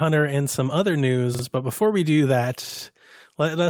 Hunter and some other news. But before we do that, let us